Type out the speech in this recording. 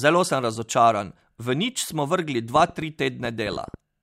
Zelo sem razočaran, v nič smo vrgli, dva, tri tedne dela.